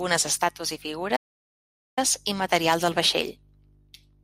algunes estàtues i figures, àmfores i material del vaixell.